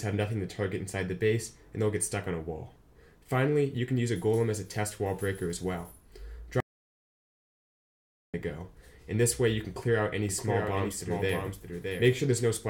have nothing to target inside the base, and they'll get stuck on a wall. Finally, you can use a golem as a test wall breaker as well. Drop to go, and this way you can clear out any small bombs that are there. Make sure there's no splash